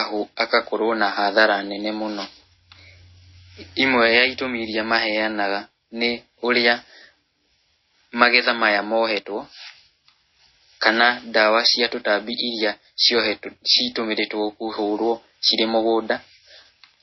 agakorwo na hathara nene mũno, imwe ya itũmi iria maheanaga nĩ ũrĩa magetha maya mohetwo, kana ndawa cia tũtambi iria ciohetwo , citũmĩrĩtwo kũhũrwo cirĩ mũgũnda,